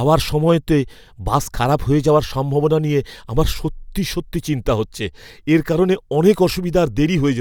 যাওয়ার সময়তে বাস খারাপ হয়ে যাওয়ার সম্ভাবনা নিয়ে আমার সত্যি চিন্তা হচ্ছে, এর কারণে অনেক অসুবিধা আর দেরী হয়ে